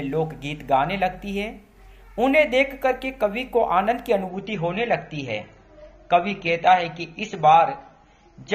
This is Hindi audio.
लोकगीत गाने लगती है उन्हें देख करके कवि को आनंद की अनुभूति होने लगती है कवि कहता है कि इस बार